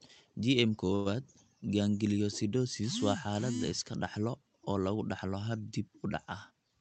GM kowaad gangliosidosis waa xaalad la iska dhaxlo oo lagu dhaxlo hab dib u dhac ah.